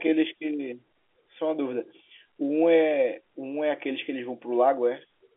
aqueles que. Só uma dúvida. O um é, o um é aqueles que eles vão pro lago, é?